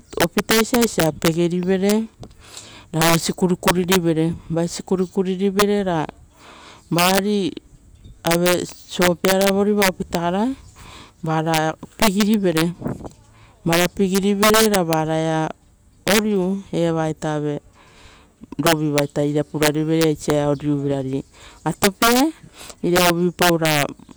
opitasi aisa pegerivere ra vaisi kuririvere ra vari sopeara varaia pigirivere ra vavai-a oriu evaieta a rovia, ari atope uriaia uvuivu pau ra